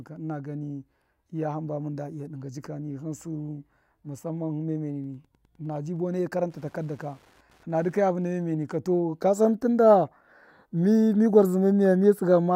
ṫna gani iya hṫmba munda iya dṫnga jika mun sṫn hṫn miya miyeni hṫna bṫ buwane karanta takarda ka hṫna dṫkaya vṫna miya miye to kasan tunda mi mi gwarzdṫma miya mi tsṫgama ma